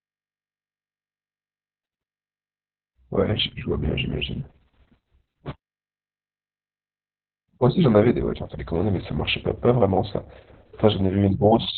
Ouais, je je vois bien, j'imagine. Moi aussi j'en avais des voitures télécommandées, mais ça marchait pas, pas vraiment ça. Enfin j'en avais une grosse,